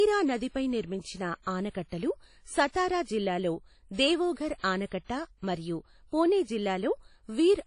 నీరా నదిపై నిర్మించిన ఆనకట్టలు సతారా జిల్లాలో దేఓఘర్ ఆనకట్ట మరియు పుణె జిల్లాలో వీర్